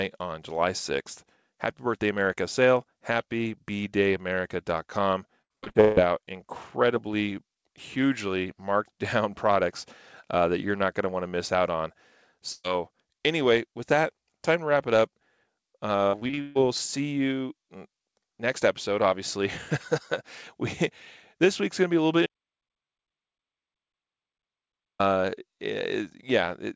on July 6th. Happy Birthday America sale, happybdayamerica.com. Go check it out. Incredibly, hugely marked down products uh, that you're not going to want to miss out on. So, anyway, with that, time to wrap it up. Uh, we will see you next episode. Obviously, we this week's going to be a little bit Uh, it, yeah, it,